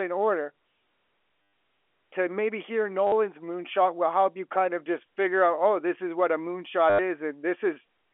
in order, to maybe hear Nolan's moonshot will help you kind of just figure out, oh, this is what a moonshot is, and this is